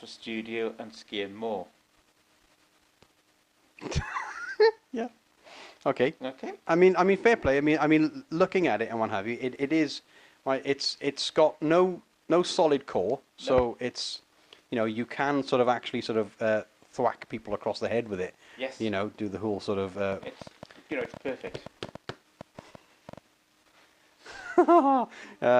Studio and Ski and More. yeah. Okay. Okay. I mean, I mean, fair play. I mean, I mean, looking at it and what have you, it, it is, right? It's it's got no no solid core, so no. it's, you know, you can sort of actually sort of uh, thwack people across the head with it. Yes. You know, do the whole sort of. Uh, it's you know it's perfect. uh,